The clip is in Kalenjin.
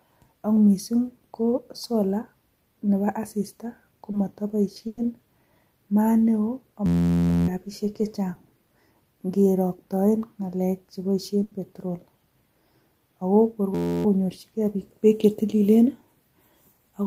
Ago mising ko solar nebo asista komotoboishen maat neo rabishek che chang ngeroktoen ng'alek cheboishen petrol. Ago kor koganyorjige biik beek che tililen,